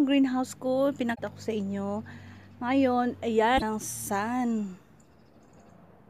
greenhouse ko, pinakita ko sa inyo. Ngayon, ayan ang sun.